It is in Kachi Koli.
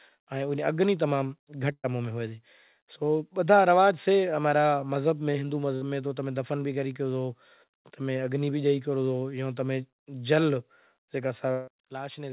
مانڑاں ناں مسئلا تو بدہا ئی سے ایم نتھی کہ